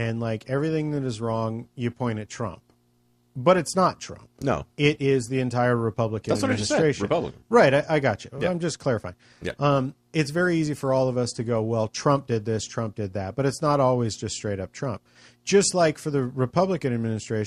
and like everything that is wrong, you point at Trump but it's not Trump. No, it is the entire Republican That's administration. Republican, right? I, I got you. Yeah. I'm just clarifying. Yeah. Um, it's very easy for all of us to go, well, Trump did this, Trump did that, but it's not always just straight up Trump. Just like for the Republican administration